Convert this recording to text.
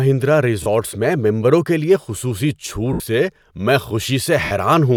Mahindra resorts میں ممبروں کے لیے خصوصی چھوٹ سے میں خوشی سے حیران ہوں۔